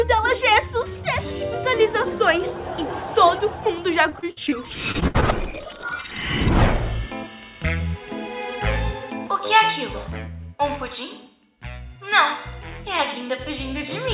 dela já é sucesso de visualizações. E todo mundo já curtiu. O que é aquilo? Um pudim? vida fugindo de